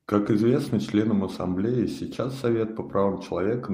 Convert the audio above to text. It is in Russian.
Как известно членам Ассамблеи, сейчас Совет по правам человека